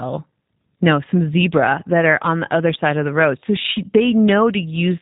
No, some zebra that are on the other side of the road. So she they know to use